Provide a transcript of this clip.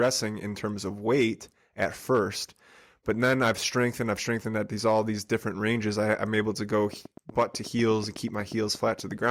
regressing in terms of weight at first, but then I've strengthened, I've strengthened at these all these different ranges. I, I'm able to go butt to heels and keep my heels flat to the